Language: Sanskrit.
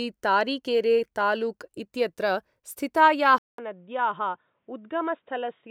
तारिकेरे तालुक इत्यत्र स्थितायाः नद्याः उद्गमस्थलस्य